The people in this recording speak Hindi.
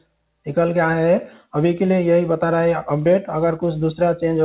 निकल के आया है अभी के लिए यही बता रहा है अपडेट अगर कुछ दूसरा चेंज